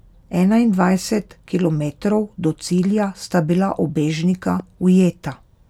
Enaindvajset kilometrov do cilja sta bila ubežnika ujeta.